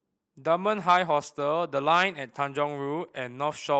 Dunman High Hostel The Line at Tanjong Rhu and Northshore